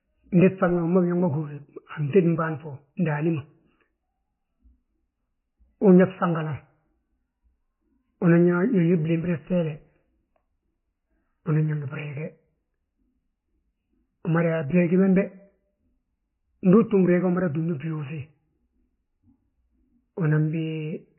ndi ŧagna wi ma biñaŋ ma húrni a ftédin bâan fo ndaani ma. Unyaa bsangala, unan yaa yóy blimbiri bŧeele, unan yaa ngi breege. Umada yaa breegi bembe, udu uu ttúm breege umada túmni byuusi. Unan